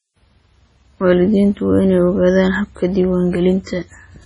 Waalidiintu waa inay ogaadaan habka diiwaangelinta.